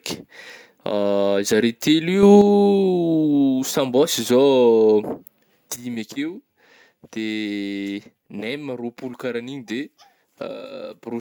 zare telo io sambôsy zao dimy akeo de nem roapolo karaha an'igny de